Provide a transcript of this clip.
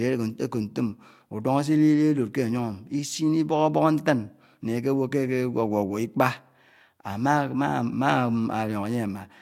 ádé ntókò ntòm, udòngò si didi álod ké ényòng, isine, ibòhò bóhó ntàng n’èké bò ke èkè gwògwò ikpá ámádiòng ányè ámà